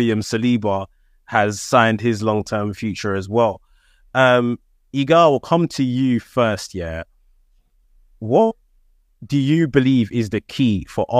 Saliba has signed his long term future as well. Um, Egal, will come to you first. Yeah, what do you believe is the key for